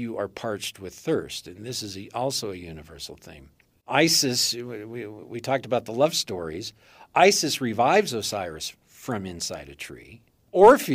you are parched with thirst, and this is a, also a universal theme. Isis, we, we talked about the love stories. Isis revives Osiris from inside a tree.